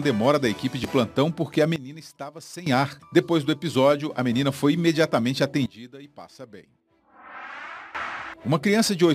demora da equipe de plantão porque a menina estava sem ar. Depois do episódio, a menina foi imediatamente atendida e passa bem. Uma criança de